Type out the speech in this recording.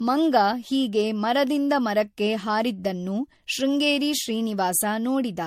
ಮಂಗ ಹೀಗೆ ಮರದಿಂದ ಮರಕ್ಕೆ ಹಾರಿದ್ದನ್ನು ಶೃಂಗೇರಿ ಶ್ರೀನಿವಾಸ ನೋಡಿದ.